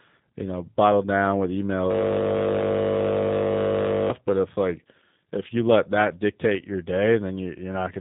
you know, bottled down with emails stuff. But if like if you let that dictate your day, then you, are not